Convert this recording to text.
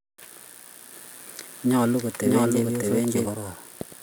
nyolu kotoben chepyosok che kororon.